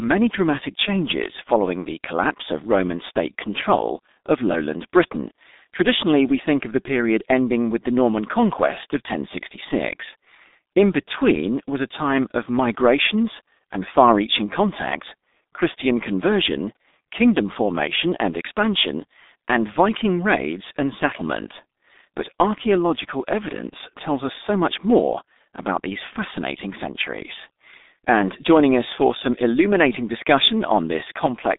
many dramatic changes following the collapse of Roman state control of lowland Britain. Traditionally, we think of the period ending with the Norman conquest of 1066. In between was a time of migrations and far reaching contacts, Christian conversion, kingdom formation and expansion, and Viking raids and settlement. But archaeological evidence tells us so much more about these fascinating centuries and joining us for some illuminating discussion on this complex